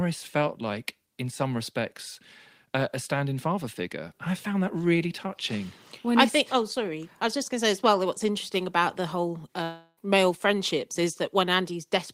Morris felt like, in some respects, uh, a stand-in father figure. I found that really touching. When I think. Oh, sorry. I was just going to say as well that what's interesting about the whole male friendships is that when Andy's desperately